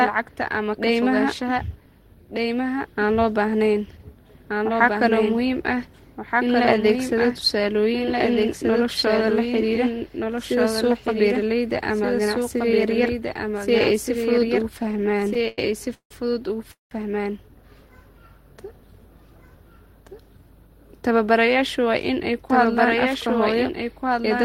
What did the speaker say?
lacagta ama ka fogaanshaha deymaha aan loo baahnayn. Waxaa kaloo muhiim ah in la adeegsado tusaalooyin noloshooda la xiriira sida suuqa, beeraleyda, ama ganacsiga yar yar si ay si fudud ugu fahmaan. Tababarayaashu waa inay ku hadlaan afka hooyo ee